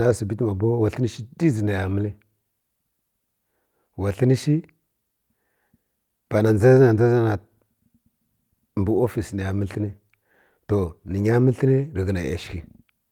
asibiti ma bow wa hən shi diʒi nə ya məl wa hən shi pana dʒa zi na mbə office nə məl hən to nə nya məl hən rə ghə na yasəki